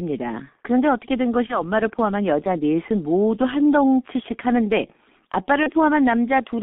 둘입니다. 그런데 어떻게 된 것이 엄마를 포함한 여자 넷은 모두 한 덩치씩 하는데 아빠를 포함한 남자